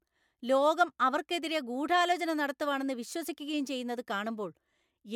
ലോകം അവർക്കെതിരെ ഗൂഢാലോചന നടത്തുവാണെന്ന് വിശ്വസിക്കുകയും ചെയ്യുന്നത് കാണുമ്പോൾ